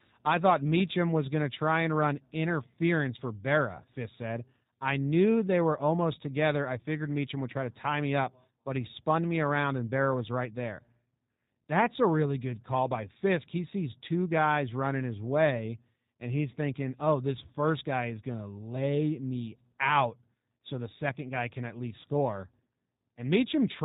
I thought Meacham was going to try and run interference for Berra, Fisk said. I knew they were almost together. I figured Meacham would try to tie me up, but he spun me around and Berra was right there. That's a really good call by Fisk. He sees two guys running his way, and he's thinking, oh, this first guy is going to lay me out so the second guy can at least score. And Meacham